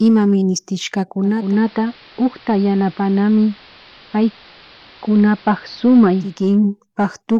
ima ministishkakunata kukta yanapami pay kunapak sumay kikin paktukuy